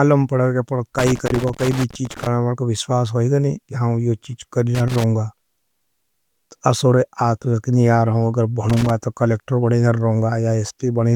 मां सो रहेगा कि कैवी चीज अपना नमकिन ख़वाएगा नहीं। ज़्यादा भी ख़वाएगा अपना पेड़ भी ख़वाएगा और मिठी चीज खाने जाएगा तो ज़्यादा मिठी चीज ख़वाएगा